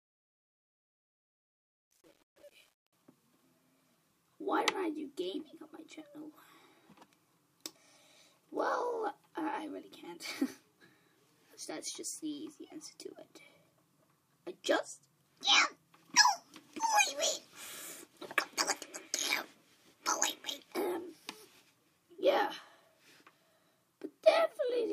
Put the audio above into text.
You guys been asking this like insanely. Why don't I do gaming on my channel? Well, I really can't. so that's just the easy answer to it. I just yeah. But definitely